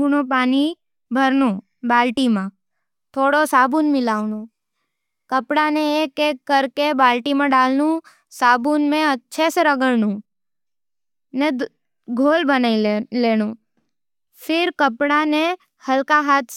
पानी भर्यो बाल्टी में थोड़ो साबुन मिलावनु। कपड़ा ने एक-एक करके बाल्टी में डाल, साबुन में अच्छे सै रगड़ नू घोल बना लेव। फेर कपड़ा ने हलके हाथ